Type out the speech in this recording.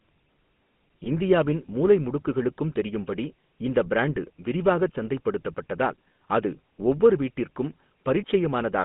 இந்தியாவின் மூலை முடுக்குகளுக்கும் தெரியும்படி இந்த பிராண்டு விரிவாகச் சந்தைப்படுத்தப்பட்டதால் அது ஒவ்வொரு வீட்டிற்கும் பரீட்சயமானதாக